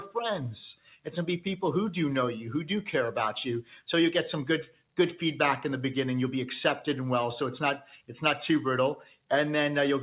friends. It's going to be people who do know you, who do care about you. So you get some good, good feedback in the beginning. You'll be accepted and well. So it's not, it's not too brittle. And then uh, you'll